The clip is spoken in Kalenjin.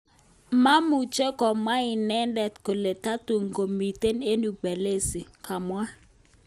Mamuche komwa indengee kole tatu ngemiten en upelezi,"kamwa.